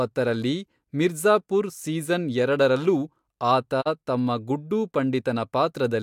ಇಪ್ಪತ್ತರಲ್ಲಿ, ಮಿರ್ಜಾ಼ಪುರ್ ಸೀಸನ್ ಎರಡರಲ್ಲೂ ಆತ ತಮ್ಮ ಗುಡ್ಡೂ ಪಂಡಿತನ ಪಾತ್ರದಲ್ಲಿ